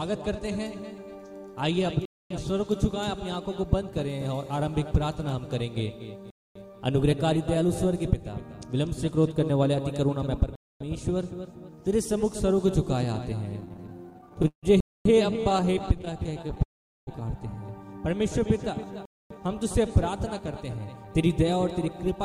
स्वागत करते हैं आइए अपने स्वर को चुकाएं अपनी आंखों को बंद करें और आरंभिक प्रार्थना हम करेंगे अनुग्रहकारी दयालु स्वर के पिता विलंब से क्रोध करने वाले अति करुणा में परमेश्वर तेरे सम्मुख स्वरों को चुकाए आते हैं तुझे हे अब्बा हे पिता कह के पुकारते हैं परमेश्वर पिता हम तुझसे प्रार्थना करते हैं तेरी दया और तेरी कृपा को चाहते हैं हमारे ऊपर